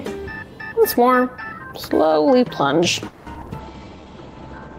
once more, slowly plunge.